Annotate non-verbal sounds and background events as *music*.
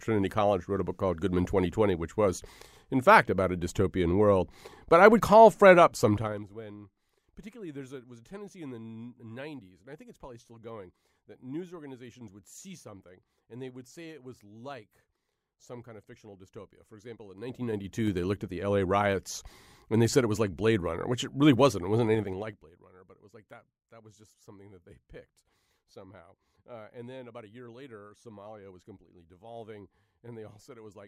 Trinity College, wrote a book called Goodman 2020, which was, in fact, about a dystopian world. But I would call Fred up sometimes when particularly there's a, was a tendency in the n- 90s, and I think it's probably still going, that news organizations would see something and they would say it was like some kind of fictional dystopia. For example, in 1992, they looked at the LA riots and they said it was like Blade Runner, which it really wasn't. It wasn't anything like Blade Runner, but it was like that. That was just something that they *laughs* picked somehow. Uh, and then about a year later, Somalia was completely devolving, and they all said it was like